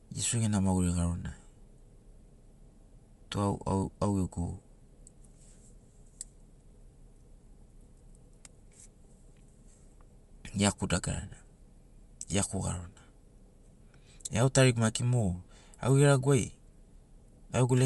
iesu ḡena maḡuri ḡarona tu au ḡegu iaku dagarana iaku ḡarona e au tarigu maki mo au ḡereḡagu ai au ḡegu